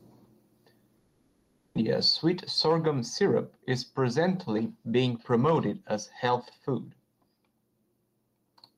India sweet sorghum syrup is presently being promoted as a health food.